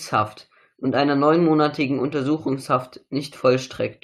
„Schutzhaft“ und einer neunmonatigen Untersuchungshaft nicht vollstreckt.